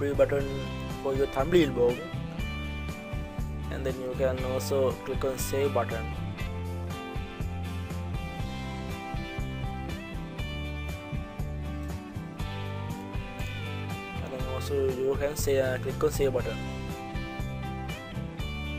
preview button for your Tumblr blog and then you can also click on save button and then also you can say uh, click on save button